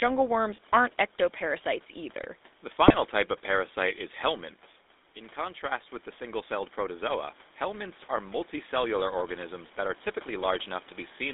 jungle worms aren't ectoparasites either. The final type of parasite is helminths. In contrast with the single celled protozoa, helminths are multicellular organisms that are typically large enough to be seen